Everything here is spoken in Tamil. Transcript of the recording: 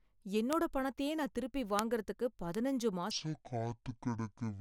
என்னோட பணத்தையே நான் திருப்பி வாங்கறதுக்கு பதுனஞ்சு மாசம் காத்துக்கெடக்க